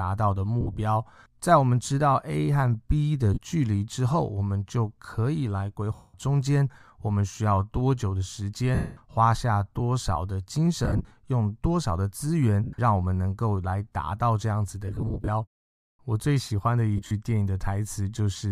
到的目标。在我们知道 A 和 B 的距离之后，我们就可以来规划中间我们需要多久的时间，花下多少的精神，用多少的资源，让我们能够来达到这样子的一个目标。我最喜欢的一句电影的台词就是